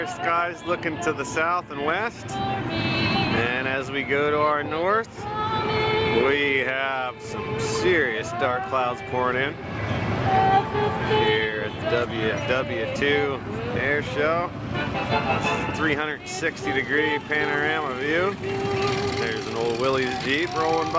skies looking to the south and west. And as we go to our north, we have some serious dark clouds pouring in here at the WW2 Air Show. 360 degree panorama view. There's an old Willys Jeep rolling